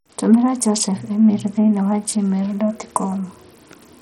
Tũmĩra Joseph i-mīrū thĩinĩ wa gmail dot com